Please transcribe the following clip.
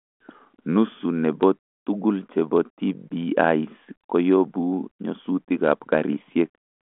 Nusu nebo tugul chebo TBIs koyobu nyosutik ab karisiek